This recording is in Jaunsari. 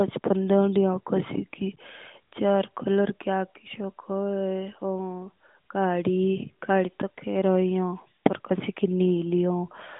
बचपन दे। ये कैलर की आखी होन कोसी की काली होन कोसी की निली होन